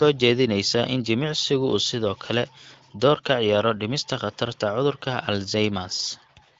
soo jeedinaysaa in jimicsigu uu sidoo kale door ka ciyaaro dhimista khatarta cudurka Alzheimers.